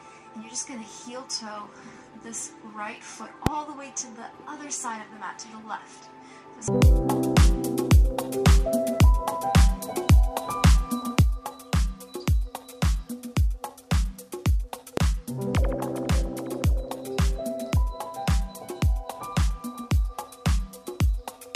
And you're just going to heel toe this right foot all the way to the other side of the mat, to the left.